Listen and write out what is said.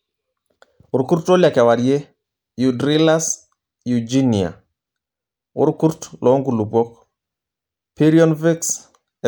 Orkurto le kewarie(Eudrilus eugeniae) oo rkurt loo nkulupuok(Perionvx